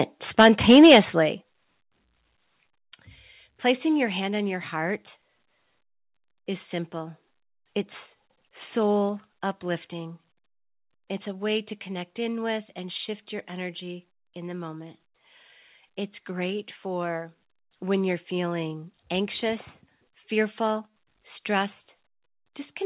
spontaneously. Placing your hand on your heart is simple. It's soul uplifting. It's a way to connect in with and shift your energy in the moment. It's great for when you're feeling anxious, fearful, stressed,